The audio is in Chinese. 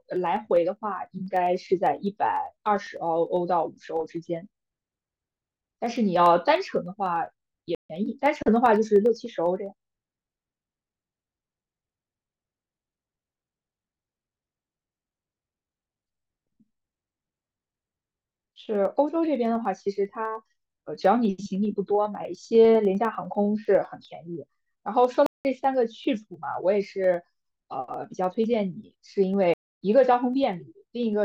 呃来回的话应该是在一百二十欧欧到五十欧之间，但是你要单程的话也便宜，单程的话就是六七十欧这样。是欧洲这边的话，其实它呃，只要你行李不多，买一些廉价航空是很便宜。然后说这三个去处嘛，我也是呃比较推荐你，是因为一个交通便利，另一个